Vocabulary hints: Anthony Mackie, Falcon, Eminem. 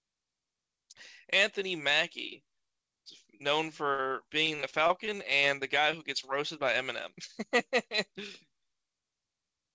Anthony Mackie, known for being the Falcon and the guy who gets roasted by Eminem.